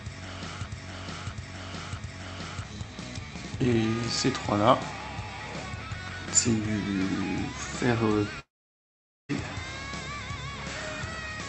Et ces trois là, c'est du fer euh,